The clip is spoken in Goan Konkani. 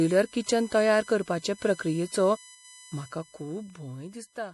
मॉड्यूलर किचन तयार करपाचे प्रक्रियेचो म्हाका खूब भंय दिसता.